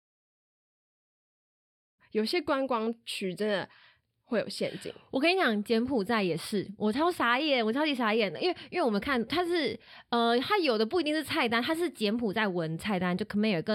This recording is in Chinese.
为就不想被削啊。有些观光区真的会有陷阱。我跟你讲，柬埔寨也是，我超傻眼，我超级傻眼的，因为因为我们看它是呃，它有的不一定是菜单，它是柬埔寨文菜单，就可 r